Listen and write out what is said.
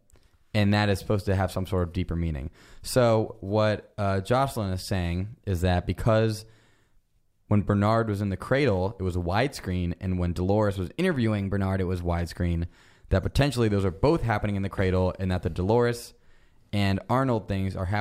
and that is supposed to have some sort of deeper meaning. So what uh, Jocelyn is saying is that because when Bernard was in the cradle, it was widescreen, and when Dolores was interviewing Bernard, it was widescreen. That potentially those are both happening in the cradle, and that the Dolores and Arnold things are